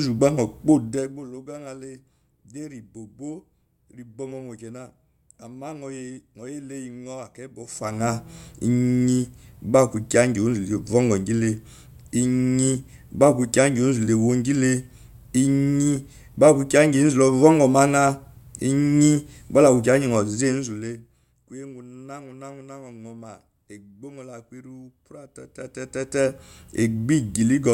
gba nyo kpo o de gba ologa nyale de regogo rebo nyo mo kina ama nyo yele yinyo akaiba ofa nyo iye gba akukiya ngi onzu la vongou ngile inyi gba aku kiya ngi onzu la wongi enu louvongou ma nya inyi gba la ku kiya enzu lu vongou mayan kuye ngo nana nyo nyuma egbo nyo la kurow preteite egbo igile gu